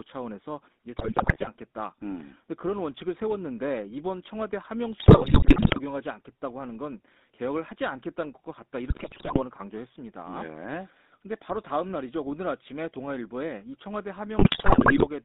차원에서 이제 더 이상 하지 않겠다. 음. 근데 그런 원칙을 세웠는데 이번 청와대 하명 수사 의혹에는 적용하지 않겠다고 하는 건 개혁을 하지 않겠다는 것과 같다 이렇게 추장관은 강조했습니다. 네. 근데 바로 다음 날이죠. 오늘 아침에 동아일보에 이 청와대 하명 수사 의혹에